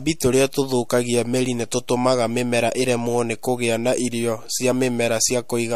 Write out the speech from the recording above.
tũrĩa tũthũkagia mĩri nĩ tũtũmaga mĩmera ĩremwo nĩ kũgĩa na irio cia mĩmera cia kũigana.